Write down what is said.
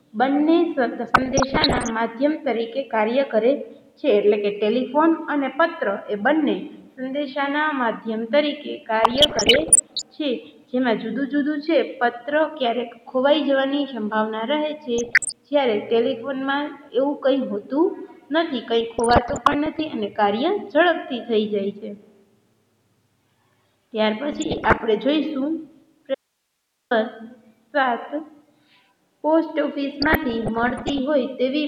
બંને સંદેશાના માધ્યમ તરીકે કાર્ય કરે છે એટલે કે ટેલિફોન અને પત્ર એ બંને સંદેશાના માધ્યમ તરીકે કાર્ય કરે છે જેમાં જુદું જુદું છે પત્ર ક્યારેક ખોવાઈ જવાની સંભાવના રહે છે જ્યારે ટેલિફોનમાં એવું કંઈ હોતું નથી કંઈ ખોવાતું પણ નથી અને કાર્ય ઝડપથી થઈ જાય છે ત્યાર પછી આપણે જોઈશું પ્રશ્ન નંબર સાત પોસ્ટ ઓફિસમાંથી મળતી હોય તેવી